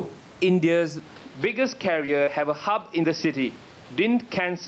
India's biggest carrier have a hub in the city didn't cancel